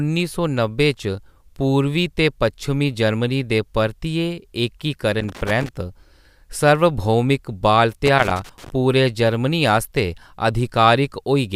उन्नी सौ नब्बै च पूरबी ते पच्छमी जर्मनी दे परतियै एकीकरण परैंत्त, सार्वभौमिक बाल ध्याड़ा पूरे जर्मनी आस्तै अधिकारिक होई